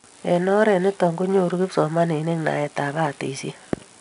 Eng' oret nitok ko nyoru kipsomanik naet ab batishet